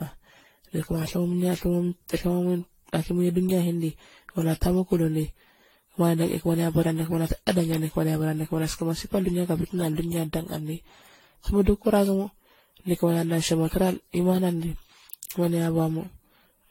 ah kamani atamo kolo nye kuunami shayen aduniya ka fitin nya annya tun tukuragu inana do kumani ya womo